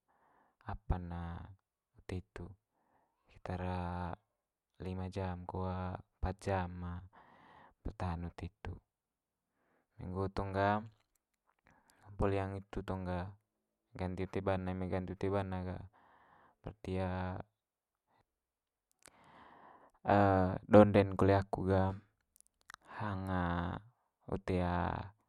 apa'n na ute hitu hitu tara lima jam ko pat jam bertahan ute hitu. Eme nggo tong ga poli hang itu tong ga ganti ute bana, eme ganti ute bana ga berarti donde'n kole aku ga hang ute.